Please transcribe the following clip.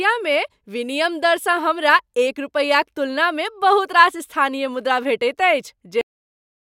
विनिमय दरसँ हमरा एक रुपयाक तुलनामे बहुत रास स्थानीय मुद्रा भेटैत अछि जे